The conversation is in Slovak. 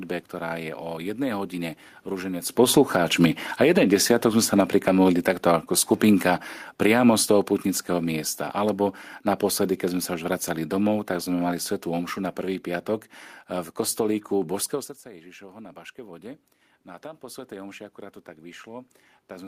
ktorá je o jednej hodine ruženec s poslucháčmi. A jeden desiatok sme sa napríklad modlili takto ako skupinka priamo z toho putnického miesta. Alebo naposledy, keď sme sa už vracali domov, tak sme mali svetú omšu na prvý piatok v kostolíku Božského srdca Ježišovho na Baške vode. No a tam po Svetej Omši, akurát to tak vyšlo, tak sme sa